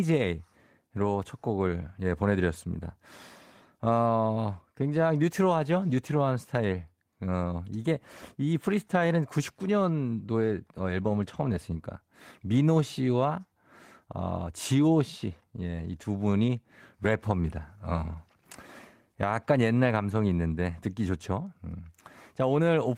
DJ로 첫 곡을 예, 보내드렸습니다. 어, 굉장히 뉴트로하죠? 뉴트로한 스타일. 어, 이게, 이 프리스타일은 99년도에 어, 앨범을 처음 냈으니까. 민호 씨와 어, 지오 씨. 예, 이 두 분이 래퍼입니다. 어. 약간 옛날 감성이 있는데 듣기 좋죠. 음. 자, 오늘